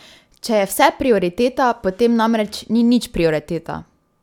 Če je vse prioriteta, potem namreč ni nič prioriteta.